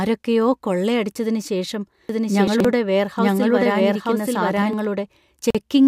ആരൊക്കെയോ കൊള്ളയടിച്ചതിന് ശേഷം ഞങ്ങളുടെ വെയർഹൌസിൽ വരാനിരിക്കുന്ന സാധനങ്ങളുടെ